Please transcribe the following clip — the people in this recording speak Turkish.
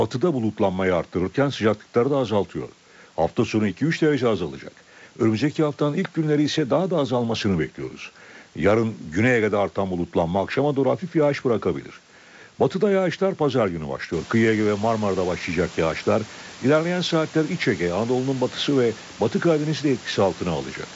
batıda bulutlanmayı arttırırken sıcaklıkları da azaltıyor. Hafta sonu 2-3 derece azalacak. Önümüzdeki haftanın ilk günleri ise daha da azalmasını bekliyoruz. Yarın güneye kadar artan bulutlanma akşama doğru hafif yağış bırakabilir. Batıda yağışlar pazar günü başlıyor. Kıyı Ege ve Marmara'da başlayacak yağışlar ilerleyen saatler İç Ege, Anadolu'nun batısı ve Batı Karadeniz'i de etkisi altına alacak.